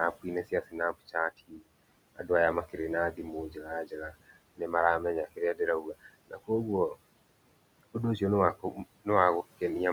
ciakũrĩa snapchat andũ arĩa makĩrĩ na thimũ njega njega nĩmarauga kĩrĩa ndĩrauga na kũoguo, na kwoguo ũndũ ũcio nĩwagũkenia